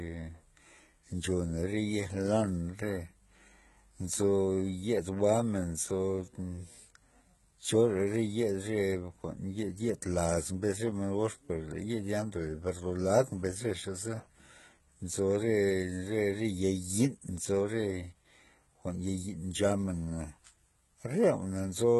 nchona yej lan re nzo yed jwa'men nzo chora re yed re jwa'n yed laz mbes re men gox re yen ya ndole berdolaj mbes re xaza nzo re- re ya' yi'n nzo re jwa'n yayin nchamen na re jwa'na nzoga